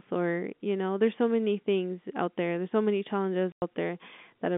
or you know there's so many things out there there's so many challenges out there that a